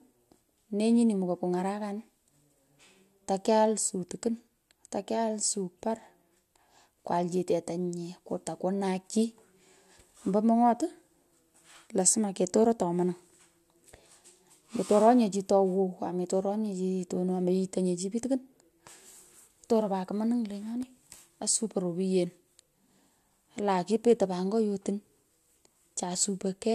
nee nyini, mukoi, kung’arakanin to kyaal su tokwan, tokyaal. Su parr, kwaal chi tetanyi takunuch chí. Ombo mong’ot lasma ketora ato mniny, metoronye chi ato wow, ametoranyechi atono. ameyitonye pi chi, pich tukwon kitoroy pat komunung lenyoni, asupon ropyen, ala kuspetei pat nyo yotun cha supoi kei,